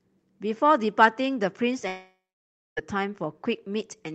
before departing the Prince and time for a quick meet and